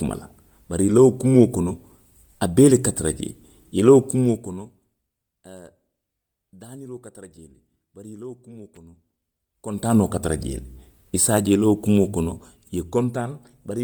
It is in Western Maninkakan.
kuma la. Bari i la wo kumoo kono, a bee le ka tara je. I la wo kumoo kono, daaniroo ka tara jee, bari la wo kumoo kono. kontaanoo ka tara jee le. I se a je i la wo kumoo kono. i ye kontaani, bari